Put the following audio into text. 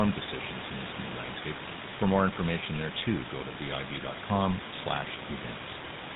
decisions in this new landscape. For more information there too, go to BIV.com slash events.